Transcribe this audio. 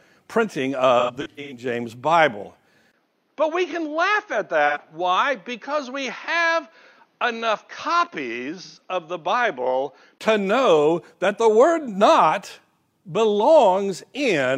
printing of the King James Bible. But we can laugh at that. Why? Because we have enough copies of the Bible to know that the word not belongs in